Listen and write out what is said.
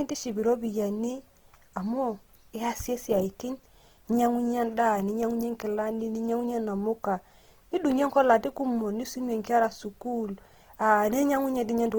nikintiship iropiyiani, amu iyasie isiatin, inyiang'unye edaa, ninyiang'unye nkilani, ninyiang'unye namuka, nidungie inkolati kumok. ninyiang'unye dii ninye,